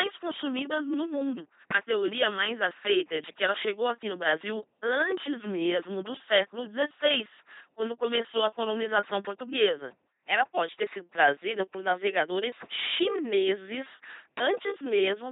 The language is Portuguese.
consumidas no mundo. A teoria mais aceita é de que ela chegou aqui no Brasil antes mesmo do século XVI, quando começou a colonização portuguesa. Ela pode ter sido trazida por navegadores chineses antes mesmo